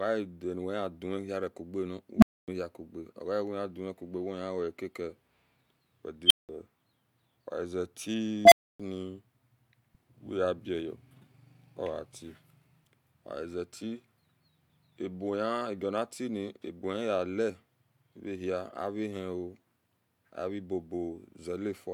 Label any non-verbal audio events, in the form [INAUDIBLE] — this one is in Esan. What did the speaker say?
ogaiuwaye diomin gan udimihauga uwihidimikoga ohiweakake wedirowe ogaze tie e̱ ni wiabao ogatie oze tie [HESITATION] aonati eni abuwwhiyele vehi o ahibo-bo zelafua